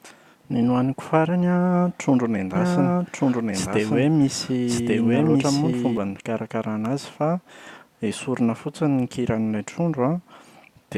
Ny nohaniko farany an trondro nendasina. Tsy dia hoe misy inona loatra moa ny fomba nikarakarana azy fa esorina fotsiny ny kiran’ilay trondro an